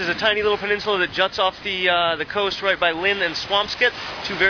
is a tiny little peninsula that juts off the uh, the coast right by Lynn and Swampscott, two very